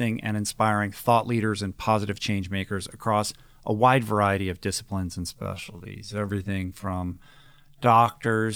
and inspiring thought leaders and positive change makers across a wide variety of disciplines and specialties. Everything from doctors